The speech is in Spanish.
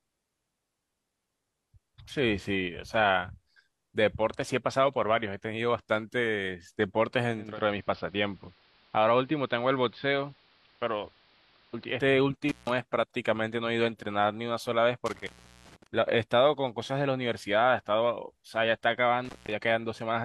Sí, sí, o sea, deportes sí he pasado por varios, he tenido bastantes deportes dentro de mis pasatiempos. Ahora último tengo el boxeo, pero ulti- este último mes prácticamente no he ido a entrenar ni una sola vez la- he estado con cosas de la universidad, he estado, o sea, ya está acabándose, ya quedan dos semanas